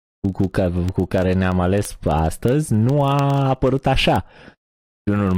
cu, cu care ne-am ales astăzi nu a apărut așa. În